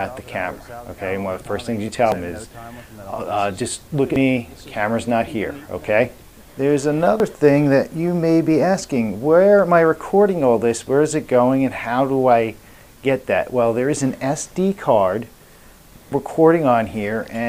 at the camera. Okay, and one of the first things you tell them is, uh, uh, just look at me, camera's not here, okay? There's another thing that you may be asking, where am I recording all this? Where is it going and how do I get that? Well, there is an SD card recording on here